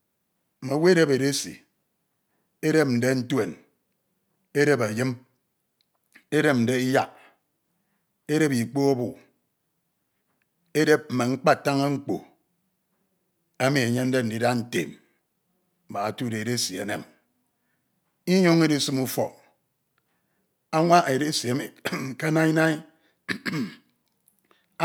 mme owu edep edesi, edep ndek ntuen, edep eyim, edep ndak iyak edep ikpo obu, edep mme mkpatañg mkpo emi eyemde ndide ntem mbak etudo edesi enem, inyoñ idisim ufọk, anwanha edesi emi ke nai nai